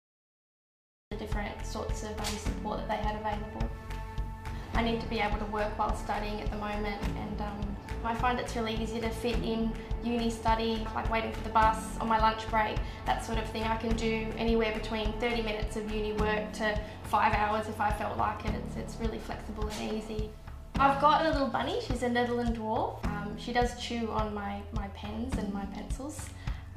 the different sorts of um, support that they had available. I need to be able to work while studying at the moment and um, I find it's really easy to fit in uni study, like waiting for the bus or my lunch break, that sort of thing. I can do anywhere between 30 minutes of uni work to five hours if I felt like it. It's, it's really flexible and easy. I've got a little bunny, she's a Netherland dwarf. Um, she does chew on my, my pens and my pencils.